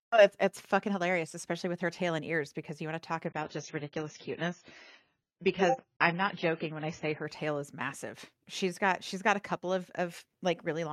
oh, it's it's fucking hilarious, especially with her tail and ears, because you want to talk about just ridiculous cuteness. Because I'm not joking when I say her tail is massive. She's got she's got a couple of of like really long